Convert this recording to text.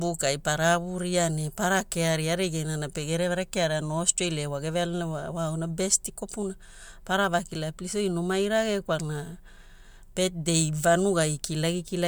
ai pana avuria pana kea ria arigunai na pegere, rekeara noo Australiai ai wageve aluna no, wa auna besti kopuna. Para vakila oi e numai rage kwalana betdei vanugai kilagi kilagi